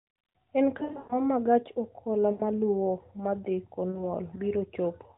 En karang�o ma gach okolomaluwo ma dhi Cornwall biro chopo?